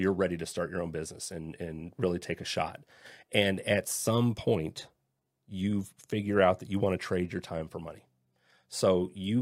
you're ready to start your own business and and really take a shot and at some point you figure out that you want to trade your time for money so you